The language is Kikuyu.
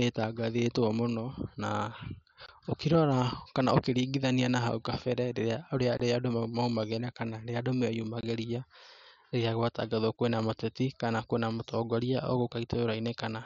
nĩ ĩtangathĩtwo mũno, na ũkĩrora kana ũkĩringithania na hau kabere rĩrĩa andũ maumagĩra kana rĩrĩa andũ meyumagĩria, rĩrĩa gwatangathwo kwĩna mũteti kana kwĩna mũtongoria ũgũke ĩtũrainĩ kana